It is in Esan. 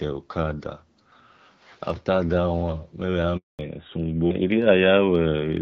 okada after dat one mel na mie sun gbo irio